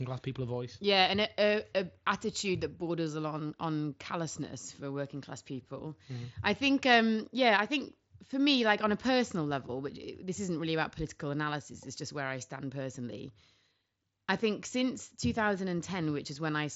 class people a voice. Yeah, and a, a, a attitude that borders along on callousness for working class people. Mm-hmm. I think, um, yeah, I think for me, like on a personal level, which this isn't really about political analysis, it's just where I stand personally. I think since 2010, which is when I